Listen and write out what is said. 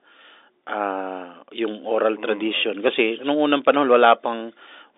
uh, yung oral mm. tradition kasi noong unang panahon wala pang